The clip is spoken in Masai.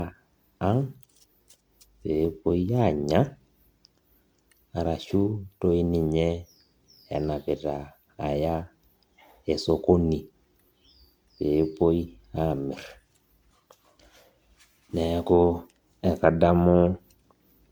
ang', pepuoi anya, arashua toi ninye enapita aya esokoni, pepuoi amir. Neeku ekadamu